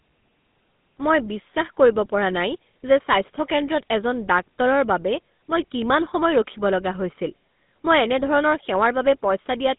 মই বিশ্বাস কৰিব পৰা নাই যে স্বাস্থ্য কেন্দ্ৰত এজন ডাক্তৰৰ বাবে মই কিমান সময় ৰখিব লগা হৈছিল! মই এনে ধৰণৰ সেৱাৰ বাবে পইচা দিয়াটো